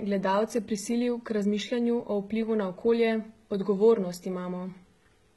gledalce prisilil k razmišljanju o vplivu na okolje: ''Odgovornost imamo.